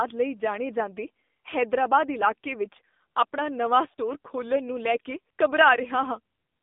ਲਈ ਜਾਣੇ ਜਾਂਦੇ ਹੈਦਰਾਬਾਦ ਇਲਾਕੇ ਵਿੱਚ ਆਪਣਾ ਨਵਾਂ ਸਟੋਰ ਖੋਲ੍ਹਣ ਨੂੰ ਲੈ ਕੇ ਘਬਰਾ ਰਿਹਾ ਹਾਂ।